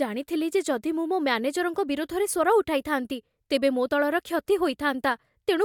ଜାଣିଥିଲି ଯେ ଯଦି ମୁଁ ମୋ ମ୍ୟାନେଜରଙ୍କ ବିରୋଧରେ ସ୍ୱର ଉଠାଇଥାନ୍ତି, ତେବେ ମୋ ଦଳର କ୍ଷତି ହୋଇଥାନ୍ତା, ତେଣୁ